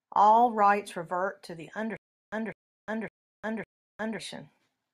All rights revert to the undersigned violation.